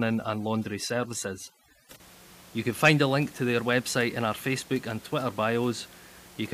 and laundry services. You can find a link to their website in our Facebook and Twitter bios. You can